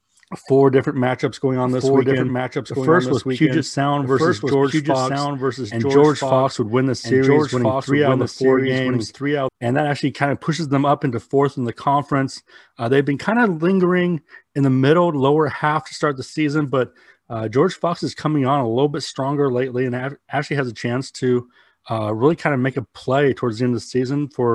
four different matchups going on this weekend. The first was Puget Sound versus George Fox, and George Fox would win the series, winning three out of the four games. And that actually kind of pushes them up into fourth in the conference. Uh, they've been kind of lingering in the middle, lower half to start the season, but uh, George Fox is coming on a little bit stronger lately and actually has a chance to uh, really kind of make a play towards the end of the season for